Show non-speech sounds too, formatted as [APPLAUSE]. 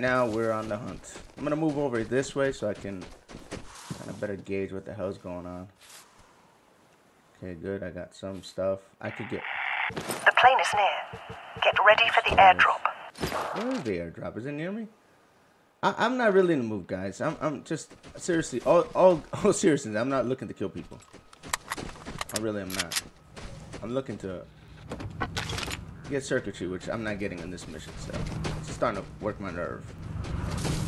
now we're on the hunt. I'm gonna move over this way so I can kind of better gauge what the hell's going on. Okay, good. I got some stuff. I could get. The plane is near. Get ready for the airdrop. Where is the airdrop? Is it near me? I, am not really in the mood, guys. I'm, I'm just seriously, all, all, [LAUGHS] all seriousness. I'm not looking to kill people. I really am not. I'm looking to get circuitry, which I'm not getting in this mission. So it's starting to work my nerve.